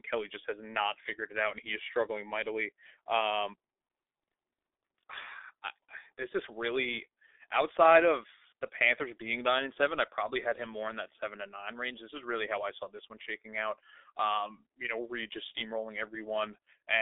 Kelly just has not figured it out, and he is struggling mightily. Um, I, this is really outside of the Panthers being nine and seven, I probably had him more in that seven and nine range. This is really how I saw this one shaking out. Um, you know, Reed just steamrolling everyone,